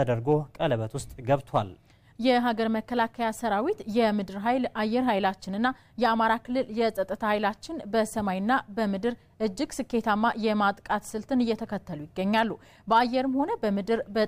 ተደርጎ ቀለበት ውስጥ ገብቷል። የሀገር መከላከያ ሰራዊት፣ የምድር ኃይል፣ አየር ኃይላችንና የአማራ ክልል የጸጥታ ኃይላችን በሰማይና በምድር እጅግ ስኬታማ የማጥቃት ስልትን እየተከተሉ ይገኛሉ። በአየርም ሆነ በምድር